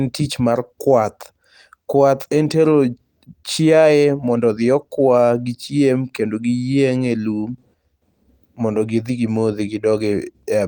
tich mar kwath. Kwath en tero chiae mondo odhi okwa, gichiem kendo giyieng' e lum, mondo gidhi gimodh gidog e